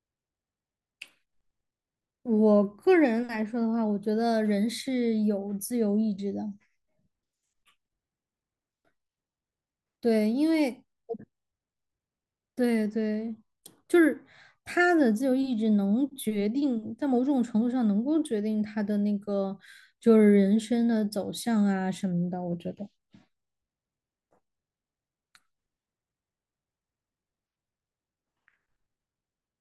我个人来说的话，我觉得人是有自由意志的，对，因为对对，就是他的自由意志能决定，在某种程度上能够决定他的那个就是人生的走向啊什么的，我觉得，